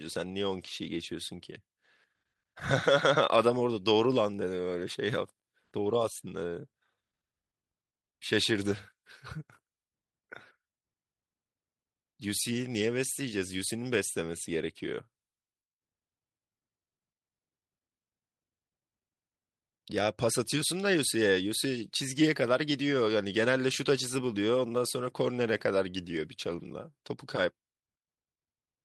Sen niye 10 kişiyi geçiyorsun ki? Adam orada doğru lan dedi böyle şey yap. Doğru aslında dedi. Şaşırdı. Yusi'yi niye besleyeceğiz? Yusi'nin beslemesi gerekiyor. Ya pas atıyorsun da Yusi'ye. Yusi çizgiye kadar gidiyor. Yani genelde şut açısı buluyor. Ondan sonra kornere kadar gidiyor bir çalımla. Topu kayıp.